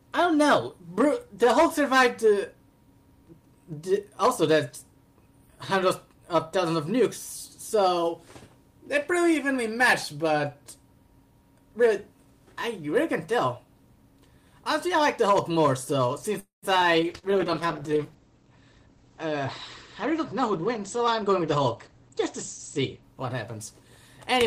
I don't know. Bru the Hulk survived uh, the, also that hundreds of thousands of nukes, so they're pretty evenly matched, but really, I really can tell. Honestly, I like the Hulk more, so since I really don't have the uh, I really don't know who'd win, so I'm going with the Hulk. Just to see what happens.